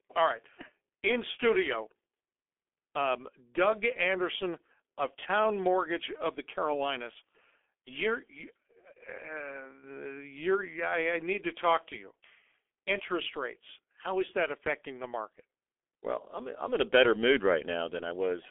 All right, in studio, um, Doug Anderson of Towne Mortgage of the Carolinas. You're you, uh, you're I, I need to talk to you. Interest rates. How is that affecting the market? Well, I'm I'm in a better mood right now than I was.